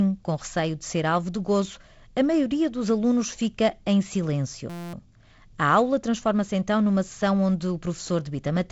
com receio de ser alvo de gozo, a maioria dos alunos fica em silêncio. A aula transforma-se então numa sessão onde o professor debita a